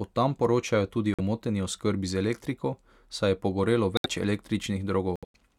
Od tam poročajo tudi o moteni oskrbi z elektriko, saj je pogorelo več električnih drogov.